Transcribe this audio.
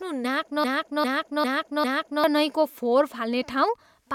नाक पल्लीकरनईको फोहोर फाल्ने ठाउँ